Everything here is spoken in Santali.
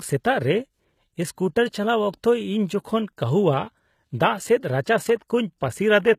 ᱥᱮᱛᱟᱜ ᱨᱮ ᱥᱠᱩᱴᱟᱨ ᱪᱟᱞᱟᱣ ᱚᱠᱛᱚ ᱤᱧ ᱡᱚᱷᱚᱱ ᱠᱟᱹᱦᱩᱣᱟᱜ ᱫᱟᱜᱥᱮᱫᱼᱨᱟᱪᱟᱥᱮᱫ ᱠᱚᱧ ᱯᱟᱹᱥᱤᱨᱟᱫᱮ